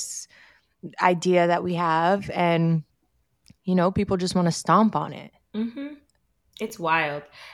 idea that we have and you know, people just want to stomp on it. Mm-hmm. It's wild.